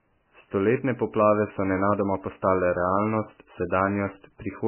Stoletne poplave so nenadoma postale realnost, sedanjost,